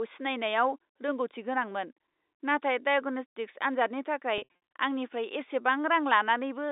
सिनायनायाव रोंगौथि गोनांमोन, नाथाय दायेग'न'स्टिक्स आनजादनि थाखाय आंनिफ्राय एसेबां रां लानानैबो